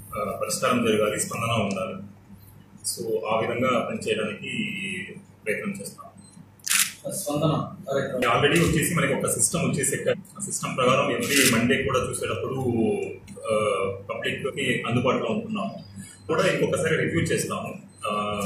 పరిష్కారం జరగాలి స్పందన ఉండాలి సో ఆ విధంగా పనిచేయడానికి ప్రయత్నం చేస్తాం స్పందన ఆల్రెడీ వచ్చేసి మనకి ఒక సిస్టమ్ వచ్చేసి సెట్ ఆ సిస్టమ్ ప్రకారం ఎవ్రీ మండే కూడా చూసేటప్పుడు పబ్లిక్కి అందుబాటులో ఉంటున్నాము కూడా ఇంకొకసారి రివ్యూ చేస్తాము